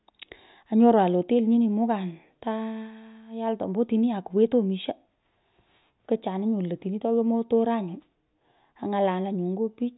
onyorwan to hotel nyini, mokan tu yulta ombo otini, akuwetoi omisho. Pkochini lo otini to yomoi atoran nyu ang'alatan ayu nyó pich